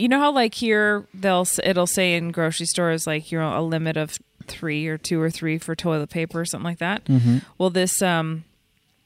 You know how like here they'll it'll say in grocery stores like you're a limit of three or two or three for toilet paper or something like that. Mm-hmm. Well, this um,